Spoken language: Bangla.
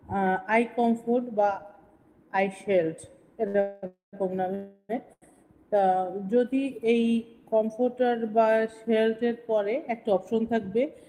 আই কমফোর্ট বা আই শেল্ট এরকম নামে তা যদি এই কমফোর্টার বা শেল্টের পরে একটা অপশন থাকবে